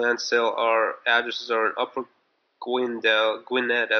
Lansdale addresses are in Upper Gwynedd